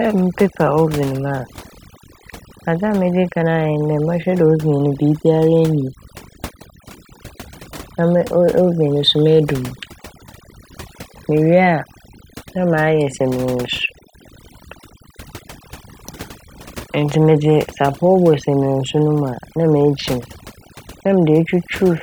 dɛ mepepa "oven" mu a ,adze a medzi kan ayɛ nye dɛ mɔhwɛ dɛ "oven" no biibiara nnyi m' na ma- "oven" no so no medum n'. Mowie a na mayɛ samina nsu ntsi medze sapɔw bɔ samina nsu no mu a na meekyim na mede etwutwuw